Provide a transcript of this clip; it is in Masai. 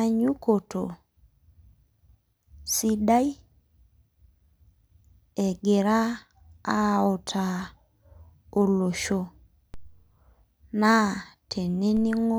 sidai egira autaa olosho. Naa teneningo